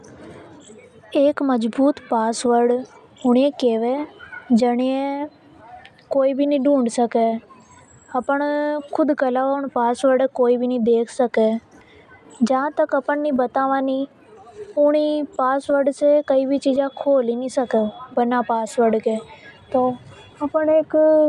एक मजबूत पासवर्ड ऊनी ये केव जीने कोई भी नि ढूंढ सके। इको मतलब होवे लोक लगाना। अपना अलावा उन पासवर्ड न कोई भी नि खोल सके जहां तक अपन ऊनी ये पासवर्ड नि ब ता वा वहां तक नि खोल सके। अपन